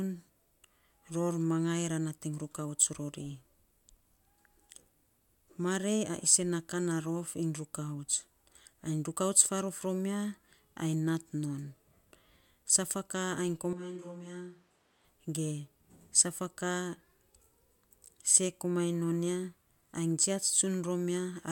non. Saf a ka nyi komainy rom mia. Ge saf a ka see komainy non nia, anyi jiat tsun rom ya,